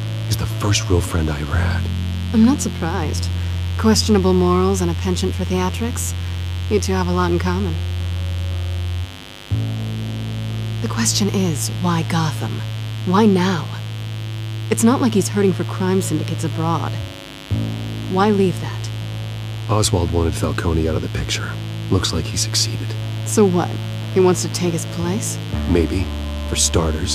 He's the first real friend I ever had. I'm not surprised. Questionable morals and a penchant for theatrics. You two have a lot in common. The question is, why Gotham? Why now? It's not like he's hurting for crime syndicates abroad. Why leave that? Oswald wanted Falcone out of the picture. Looks like he succeeded. So what? He wants to take his place? Maybe. For starters.